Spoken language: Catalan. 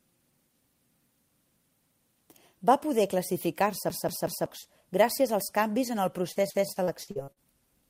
Va poder classificar-se per als Jocs gràcies als canvis en el procés de selecció.